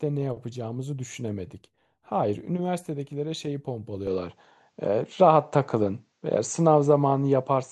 ne yapacağımızı düşünemedik. Hayır, üniversitedekilere şeyi pompalıyorlar. E, rahat takılın. Eğer sınav zamanı yaparsınız,